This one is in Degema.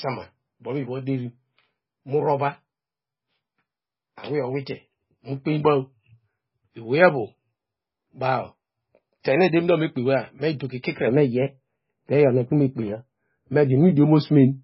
osoma bo nu vo derin mu rova awiye owite nu kpen baw ewevuba tenu edugime ekpenya teme me dogi ikikre meye teyo nu okme kpenya medo inim idiomomen